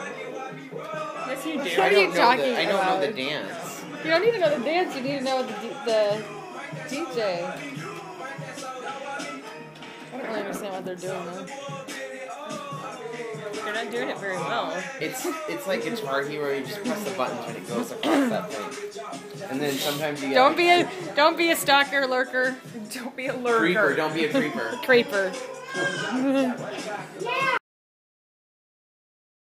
Yes, you do. What are you talking the, I don't know the dance. You don't need to know the dance, you need to know the, the DJ. I don't really understand what they're doing though. I'm doing it very well. It's it's like Guitar Hero. You just press the buttons when it goes across that thing, and then sometimes you get. Don't like, be a don't be a stalker lurker. Don't be a lurker. Creeper. Don't be a creeper. creeper. yeah. yeah.